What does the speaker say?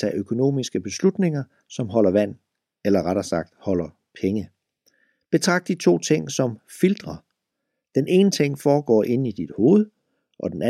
tage økonomiske beslutninger, som holder vand, eller rettere sagt holder penge. Betragt de to ting som filtre. Den ene ting foregår inde i dit hoved, og den